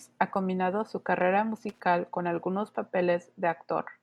ha combinado su carrera musical con algunos papeles de actor.